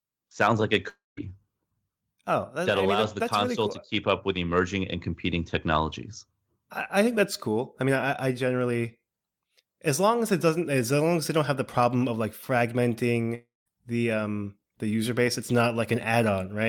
Sounds like it be. Oh, that, that allows I mean, the console really cool. to keep up with emerging and competing technologies. I, I think that's cool. I mean, I, I, generally, as long as it doesn't, as long as they don't have the problem of like fragmenting the um the user base, it's not like an add-on, right?